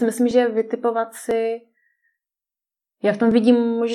myslím, že vytipovat si já v tom vidím možná